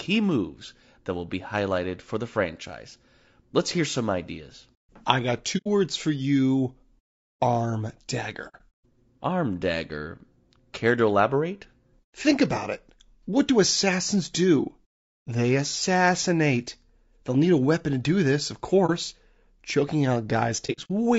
key moves that will be highlighted for the franchise. Let's hear some ideas. I got two words for you arm dagger arm dagger. Care to elaborate? Think about it. What do assassins do? They assassinate. They'll need a weapon to do this, of course. Choking out guys takes way